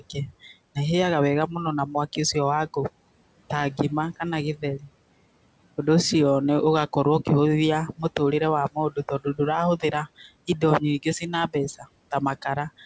ciake, na ihĩyaga wega mũno na mwaki ũcio wa ngũ ta ngima kana gĩtheri. Ũndũ ũcio ũgakorwo ũkĩhũthia mũtũrĩre wa mũndũ tondũ ndũrahũthĩra indo nyingĩ ciĩ na mbeca ta makara